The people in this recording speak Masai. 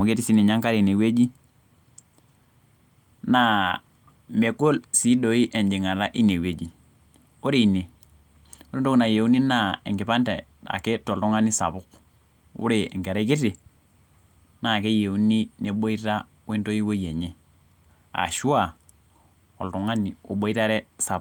inepu ketii sii ninye enkare ine wueji. naa megol sii dei ejingata wine wueji. Ore ine, ore entoki nayieuni naa enkipande ake toltungani sapuk. ore enkerai kiti naa keyieuni neboita ww ntoiwuo enye. Ashu oltungani oboitarr